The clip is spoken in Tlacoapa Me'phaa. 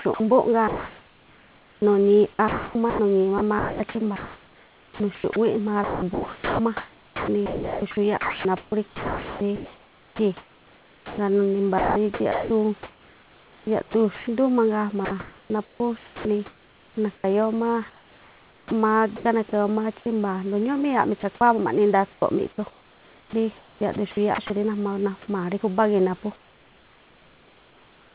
nu̱xu̱mbúꞌ ngaa̱ nunii̱ ájú má nu̱nii̱ má mágá chí́mba̱a̱, nuxu̱ꞌwíꞌ jm̱aa ra̱mbu̱ xtóó má, naꞌni yaꞌdu xúyáꞌxu̱ naphú rí ikháa̱nꞌxu̱ naphú rí ikháa̱nꞌxu̱ rí gii̱. Ngaa̱ nuni̱ i̱mba̱ rí yaꞌduun yaꞌdú xndú mangaa jma̱a má xkua̱ꞌnii nakayóó má mágá naka̱yóó má chímba̱a̱ a̱njdo̱o̱ ñúú má iyaaꞌ mi̱trhakuáá bu mu̱ ma̱ꞌni ndasko̱ꞌmi̱ꞌtsu rí yaꞌdu xúyáxu̱ꞌ rí najma̱a̱ náa̱ júbá gii̱ rí naphú.